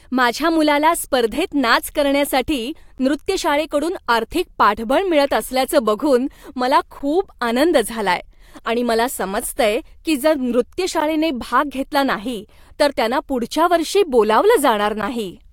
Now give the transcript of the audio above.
माझ्या मुलाला स्पर्धेत नाच करण्यासाठी नृत्य शाळेकडून आर्थिक पाठबळ मिळत असल्याचं बघून मला खूप आनंद झालाय आणि मला समजतंय की जर नृत्यशाळेने भाग घेतला नाही तर त्यांना पुढच्या वर्षी बोलावलं जाणार नाही.